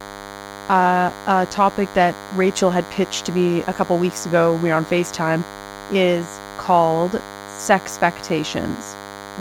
uh, a topic that Rachel had pitched to me a couple weeks ago. We were on Facetime is called sexpectations,